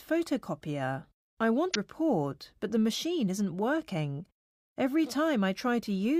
photocopier? I want report, but the machine isn't working. Every time I try to use